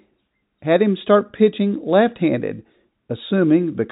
had him start pitching left handed, assuming because